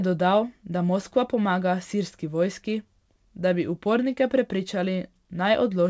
dodal, da Moskva pomaga sirski vojski, da bi upornike prepričali, naj